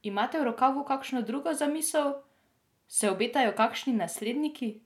Imate v rokavu kakšno drugo zamisel, se obetajo kakšni nasledniki?